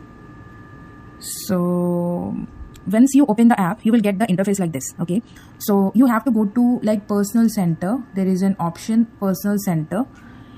so once you open the app you will get the interface like this okay so you have to go to like personal center there is an option personal center